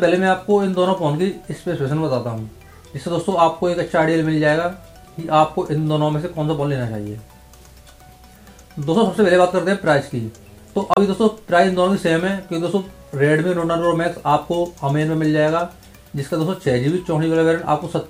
पहले मैं आपको इन दोनों फ़ोन की स्पेसिफिकेशन बताता हूँ जिससे दोस्तों आपको एक अच्छा आइडिया मिल जाएगा कि आपको इन दोनों में से कौन सा फ़ोन लेना चाहिए दोस्तों सबसे पहले बात करते हैं प्राइस की तो अभी दोस्तों प्राइस दोनों ही सेम है क्योंकि दोस्तों रेडमी नोट प्रो मैक्स आपको अमेज में मिल जाएगा जिसका दोस्तों छः जी बी चौंसठ वाला वेरियंट आपको सत्तर